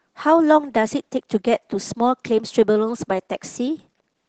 how long does it take to get to Small Claims Tribunals by taxi